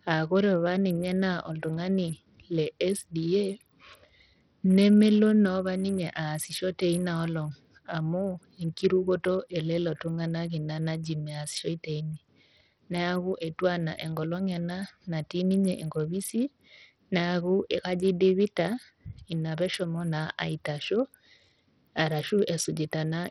aa wore apa ninye naa oltungani le SDA, nemelo naapa ninye aasisho tenioolong, amu enkirukoto elelo tunganak ina naji measishoi tenie. Neeku etiu enaa enkolong' ena natii ninye enkopisi, neeku ajo idipita, inia pee eshomo naa aitasho, ashu esujita naa